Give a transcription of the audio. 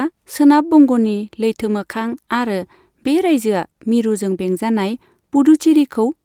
सोनाब बंगनि लैथो मोखां आरो बे रायजोआ मिरुजों बेंजानाय पुडुचेरीखौ